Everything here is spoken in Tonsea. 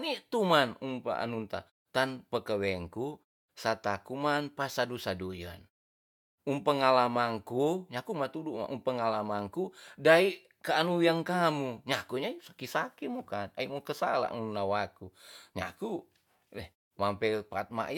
ni tu man um pa anun ta tan pakeweng ku sata kuman pa sadu saduyen um pengalaman ku nyaku matudu wo pengalaman ku daik keanu wean kamu nyaku nyai saki saki mokan ai mo kesala una'waku nyaku we ma pe at makyang